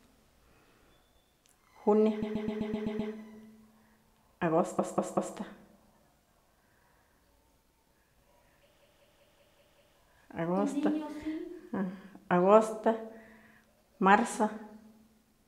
junio, agosto. marzo,